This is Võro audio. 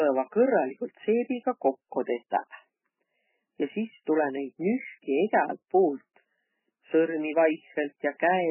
tulõvaq kõrraligult seebiga kokko tetäq. Ja sis tulõ neid nühkiq egält puult, sõrmi vaihõlt ja käe